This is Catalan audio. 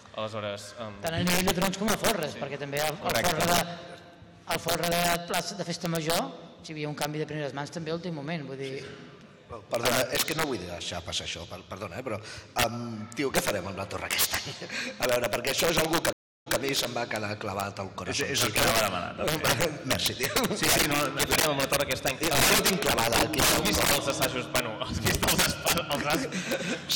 Aleshores, um... Tant a nivell de trons com a forres, sí. perquè també el, el forre, de, el forre de, plaça, de festa major, si hi havia un canvi de primeres mans també a últim moment. Vull dir, sí Perdona, és que no vull deixar passar això, perdona, eh, però, um, tio, què farem amb la torre aquest any? A veure, perquè això és algú que a mi se'm va quedar clavat al cor. És, és el que anava a demanar, Merci, tio. Sí, Guai. sí, no... Què farem amb la torre aquest any? Eh, jo la tinc clavada tu, aquí. Tu has vist cor. els assajos? Bueno, has vist els... Espa... els has...